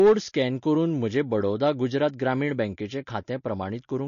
code scan करून म्हजें बडौदा गुजरात ग्रामीण बँकेचें खातें प्रमाणीत करूंक